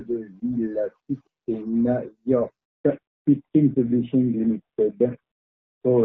de ville Pitkin, York, Pitkin Publishing Ltd, coll.